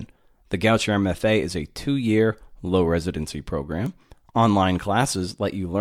The Goucher MFA is a two year, low residency program. Online classes let you